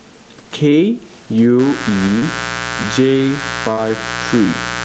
K U E J five three